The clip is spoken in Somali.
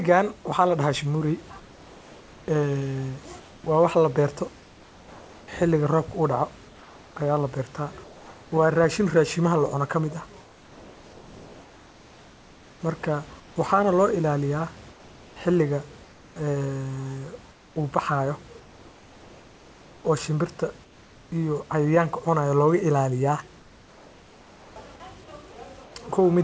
Sheygan waa sheey aad muhiim u ah oo lagu soo bandige xog aruurin cilmiya casri ah taas waye inaad sarif ooga baahatid sido kale salad waxaa lagu daraa nyanya lajarjaray boosha waxaa kaleeto oo lakeedin karaa